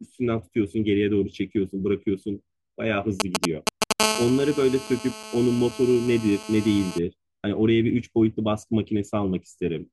üstünden tutuyorsun, geriye doğru çekiyorsun, bırakıyorsun. Bayağı hızlı gidiyor. Onları böyle söküp onun motoru nedir, ne değildir. Hani oraya bir üç boyutlu baskı makinesi almak isterim